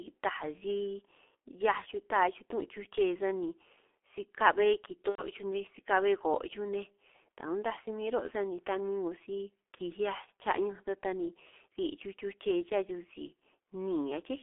ta si 'hiaj chuj taa chuj tun' chuche sani, si ka'be kito'o chuj nej si ka'be ko' chuj nej ta untaj si min ro' sani ta min 'ngo si kij 'hiaj cha´ñanj ta ta, ni ri' chuj chuche cha chuj si níin aché